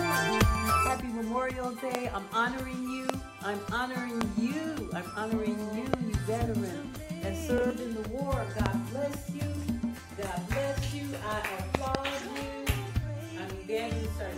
Memorial Day. I'm honoring you. I'm honoring you. I'm honoring you, you veteran that served in the war. God bless you. God bless you. I applaud you. I'm Daniel